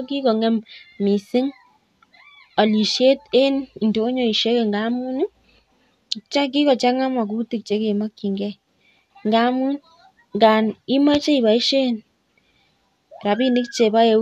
kikongem missing alishet eng indonyoishek ngamuu imechee ibaishei rabinik cheboo